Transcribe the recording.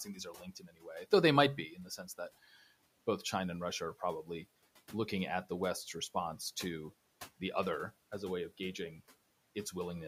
saying these are linked in any way, though they might be in the sense that both China and Russia are probably looking at the West's response to the other as a way of gauging its willingness